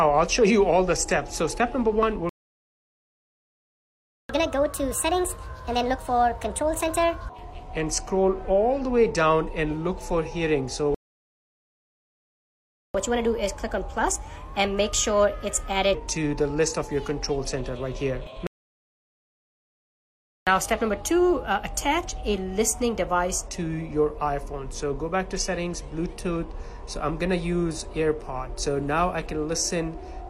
how I'll show you all the steps. So step number one, we're gonna go to settings and then look for control center and scroll all the way down and look for hearing. So what you wanna do is click on plus and make sure it's added to the list of your control center right here. Now, step number two, uh, attach a listening device to your iPhone. So go back to settings, Bluetooth. So I'm gonna use AirPod. So now I can listen